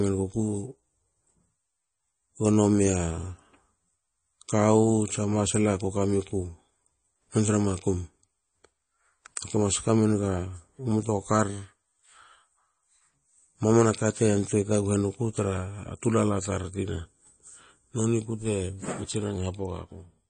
kamenguku gonomia kawu tsa masla kokamiku nontra makum. Komas kamenga mtokar mamana ka te antuei taguhe nuku tra tulala tina. Noniku te katsin ranga hapopo gaku